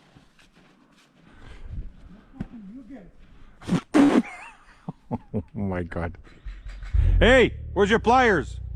oh my god. Hey, where's your pliers?